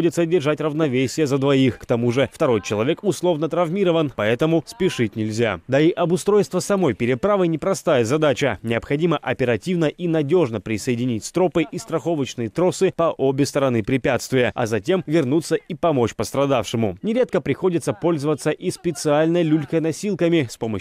держать равновесие за двоих. К тому же второй человек условно травмирован, поэтому спешить нельзя. Да и обустройство самой переправы непростая задача. Необходимо оперативно и надежно присоединить стропы и страховочные тросы по обе стороны препятствия, а затем вернуться и помочь пострадавшему. Нередко приходится приходится пользоваться и специальной люлькой-носилками, с помощью